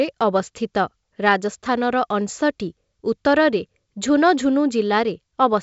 ଅବସ୍ଥିତ, ରାଜସ୍ଥାନର ଅଂଶଟି ଉତ୍ତରରେ ଝୁନଝୁନୁ ଜିଲ୍ଲାରେ